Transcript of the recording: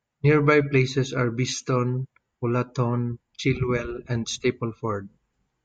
Nearby places are Beeston, Wollaton, Chilwell and Stapleford.